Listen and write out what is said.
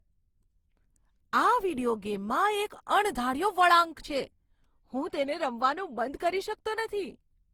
આ વિડિયો ગેમમાં એક અણધાર્યો વળાંક છે. હું તેને રમવાનું બંધ કરી શકતો નથી!